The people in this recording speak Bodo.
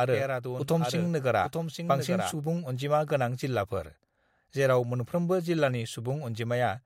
देहेरादुन आरो उधमसिं नोगोरा बांसिन सुबुं अनजिमा गोनां जिल्लाफोर, जेराव मोनफ्रोमबो जिल्लानि सुबुं अनजिमाया